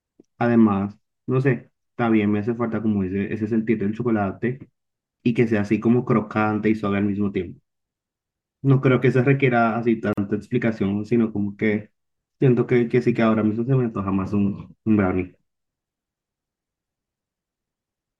Además, no sé, también me hace falta como ese, ese sentir del chocolate y que sea así como crocante y suave al mismo tiempo. No creo que eso requiera así tanta explicación, sino como que siento que, que sí que ahora mismo se me antoja más un, un brownie.